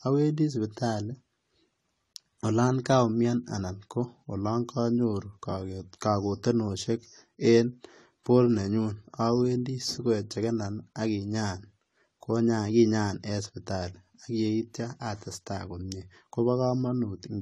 awendi sipitali olaan kaumian anan ko oloon konyoru kakotenoshek en boor nenyun, awendii sikechekenan akinyaan, kinyaan en sipitali ak yeityo atestaa komie, kobokomonut